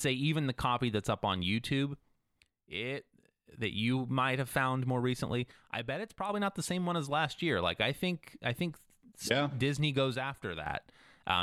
say even the copy that's up on youtube it that you might have found more recently i bet it's probably not the same one as last year like i think i think yeah. disney goes after that um,